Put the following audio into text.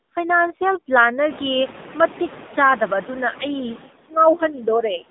Financial ꯄ꯭ꯂꯥꯅꯔꯒꯤ ꯃꯇꯤꯛ ꯆꯥꯗꯕ ꯑꯗꯨꯅ ꯑꯩ ꯉꯥꯎꯍꯟꯗꯣꯔꯦ ꯫